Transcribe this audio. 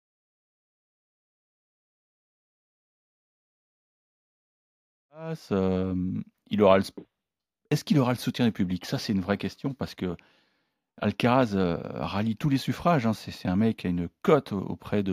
Euh, il a absolument rien à perdre. Euh, c'est le numéro mondial en face. il aura Est-ce qu'il aura le soutien du public Ça, c'est une vraie question parce que Alcaraz rallie tous les suffrages. Hein, c'est un mec qui a une cote auprès